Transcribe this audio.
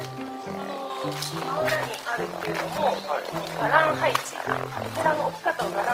どの真裏にあるっていうのも、はい、ガラン配置お寺の置き方をガラ